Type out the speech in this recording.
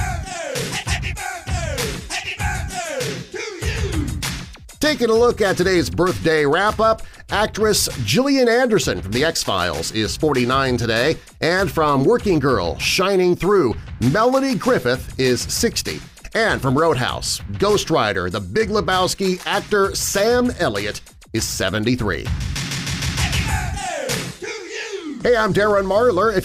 Taking a look at today's birthday wrap-up, actress Gillian Anderson from The X-Files is 49 today, and from Working Girl, Shining Through, Melanie Griffith is 60. And from Roadhouse, Ghost Rider, The Big Lebowski actor Sam Elliott is 73. Hey, I'm Darren Marlar. If